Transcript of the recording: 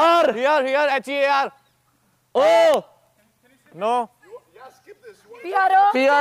are here here H R O no PRO PRO